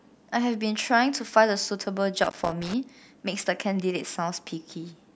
I've been trying to find the suitable job for me makes the candidate sound picky